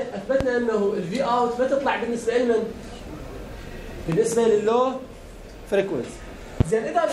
اثبتنا انه الفي اوت ما تطلع بالنسبه لمن؟ بالنسبه للو فريكونسي زين اذا